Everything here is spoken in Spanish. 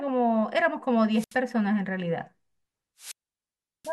como, éramos como 10 personas en realidad.